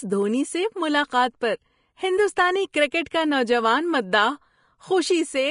دھونی سے ملاقات پر ہندوستانی کرکٹ کا نوجوان مداح خوشی سے